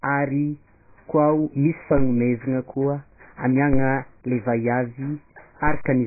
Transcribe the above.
ary koa o misy fagnomaizagna koa amiagna le vaiavy arakan'izay